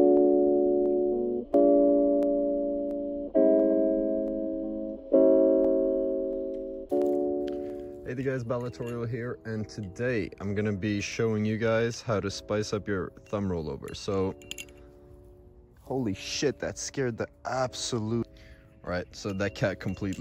Hey there guys, Balitorial here, and today I'm gonna be showing you guys how to spice up your thumb rollover. So, holy shit, that scared the absolute Right, so that cat completely